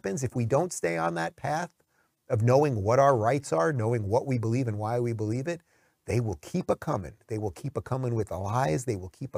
happens if we don't stay on that path of knowing what our rights are, knowing what we believe and why we believe it? They will keep a coming. They will keep a coming with the lies. They will keep a